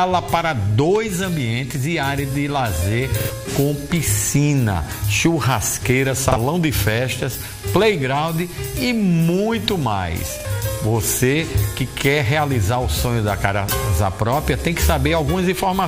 para dois ambientes e área de lazer com piscina, churrasqueira, salão de festas, playground e muito mais. Você que quer realizar o sonho da casa própria tem que saber algumas informações